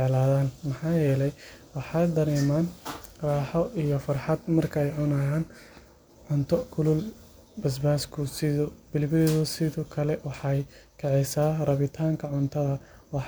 jeclaadaan maxaa yeelay waxay dareemaan raaxo iyo farxad marka ay cunaan cunto kulul pilipilidu sidoo kale waxay kicisaa rabitaanka cuntada